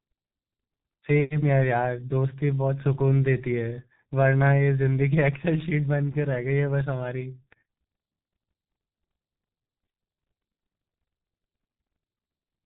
same यार यार दोस्ती बहुत सुकून देती है वरना ये जिंदगी एक्सेल शीट बन के रह गई है बस हमारी